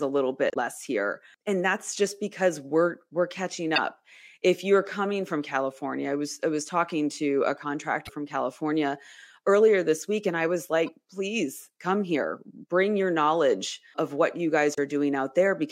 a little bit less here, and that's just because we're we're catching up. If you're coming from California, I was I was talking to a contractor from California earlier this week and I was like, please come here, bring your knowledge of what you guys are doing out there because